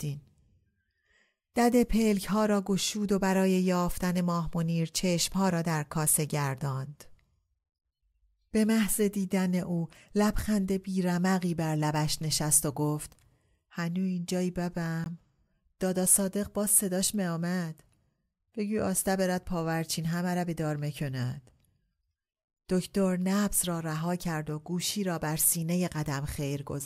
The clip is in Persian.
دد پلک ها را گشود و برای یافتن ماه منیر چشم ها را در کاسه گرداند. به محض دیدن او لبخند بیرمقی بر لبش نشست و گفت هنو اینجایی ببم دادا صادق با صداش می آمد بگی آسته برد پاورچین همه را بدار میکند دکتر نبز را رها کرد و گوشی را بر سینه قدم خیر